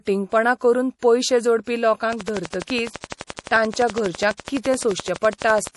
फटिंगपणां करून पयशे जोडपी लोकांक धरतकीच, तांच्या घरच्यांक कितें सोंसचें पडटा आसतलें